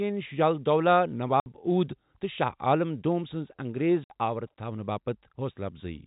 كِنہِ شجاع الدولہ نواب اودھ تہٕ شاہ عالم دوم سٕنز انگریز آۄٕرِٕ تھونہٕ باپتھ حوصلہٕ افضٲیی ۔